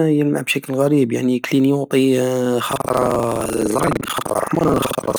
يلمع بشكل غريب يعني يكلينيوطي خطرة زرق خطرة حمر خطرة